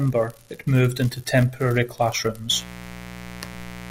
it moved into temporary class rooms.